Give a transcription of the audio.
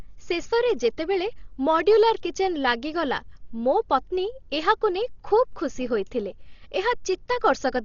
ଶେଷରେ ଯେତେବେଳେ modular kitchen ଲାଗିଗଲା, ମୋ ପତ୍ନୀ ଏହାକୁ ନେଇ ଖୁବ୍ ଖୁସି ହୋଇଥିଲେ ଏହା ଚିତ୍ତାକର୍ଷକ